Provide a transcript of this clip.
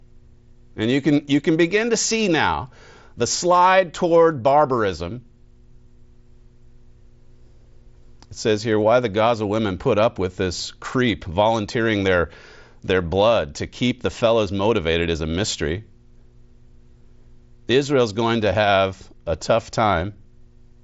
And you can, you can begin to see now the slide toward barbarism. It says here why the Gaza women put up with this creep, volunteering their, their blood to keep the fellows motivated is a mystery. Israel's going to have a tough time